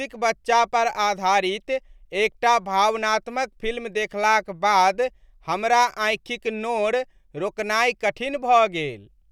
बच्चा पर आधारित एकटा भावनात्मक फिल्म देखलाक बाद हमरा आँखि क नोर रोकनाई कठिन भ गेल।